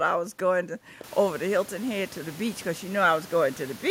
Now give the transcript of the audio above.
I was going to, over to Hilton Head to the beach because she knew I was going to the